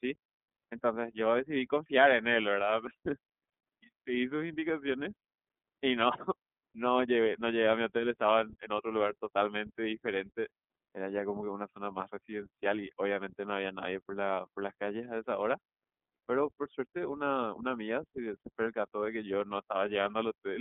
así, entonces yo decidí confiar en él, ¿verdad? Seguí sus indicaciones y no, no llegué, no llegué a mi hotel, estaba en, en otro lugar totalmente diferente. Era ya como que una zona más residencial y obviamente no había nadie por la, por las calles a esa hora. Pero por suerte una, una amiga se, se percató de que yo no estaba llegando al hotel